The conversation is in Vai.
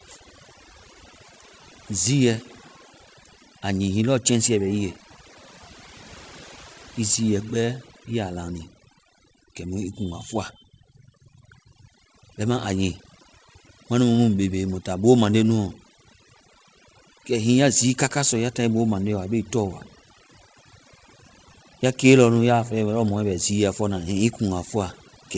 Ziiɛ! A nyii. Hiŋi lɔ chɛŋsii bɛ, ii ziiɛ kpɛ lani kɛmu ii kuŋ a fɔa. Bɛma a nyii. Mua nu mu mui bebe mui ta bo mande nuɔ. Kɛ hiŋi ya zii manse sɔ, ya tae bo mande ɔ, a be ii tɔ wa. Ya ke lɔ nʋ ya fɛ lɔ mɔɛ bɛ ziiɛ fɔna hiŋi ii kuŋ a fɔa, kɛ